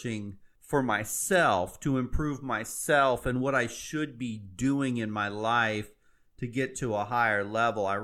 for myself to improve myself and what I should be doing in my life to get to a higher level, I